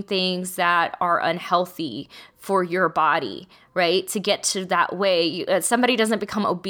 things that are unhealthy for your body, right? To get to that way, you, uh, somebody doesn't become obese